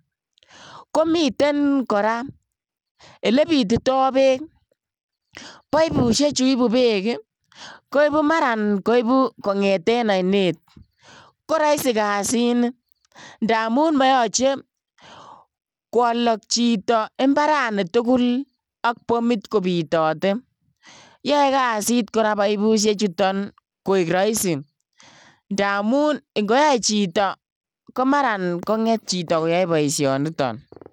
komiten koraa elebitito beek poipushechu ibu beek ii koibu maran koibu kongeten oinet, koroisi kasini ndamun moyoche kwolok chito imbarani tugul ak bomit kobitote yoe kasit koraa poipushechuton koik roisi ndamun ingoyai chito komaran konget koyoe boisioniton.